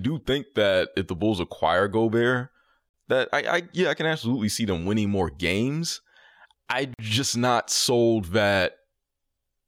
do think that if the Bulls acquire Gobert, that I, I yeah I can absolutely see them winning more games. I just not sold that